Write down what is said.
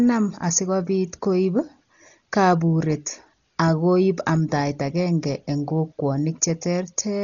kenam asikobit koib kaburet ak koib amndaet akeng'e en kokwonik cheterter